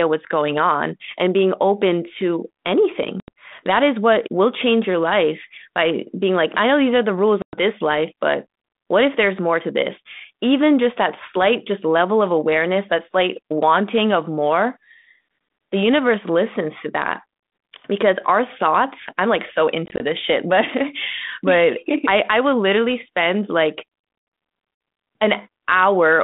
what's going on and being open to anything. That is what will change your life by being like, I know these are the rules this life, but what if there's more to this? Even just that slight, just level of awareness, that slight wanting of more, the universe listens to that because our thoughts, I'm like so into this shit, but, but I, I will literally spend like an hour